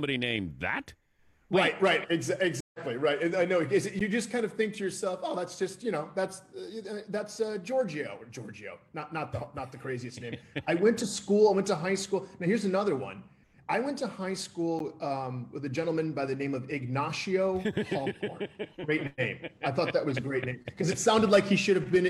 named that?" Right, right, exa- exactly, right. And I know it, you just kind of think to yourself, "Oh, that's just you know, that's uh, that's uh, Giorgio, Giorgio, not not the not the craziest name." I went to school, I went to high school. Now here's another one. I went to high school um, with a gentleman by the name of Ignacio Hawthorne. great name. I thought that was a great name because it sounded like he should have been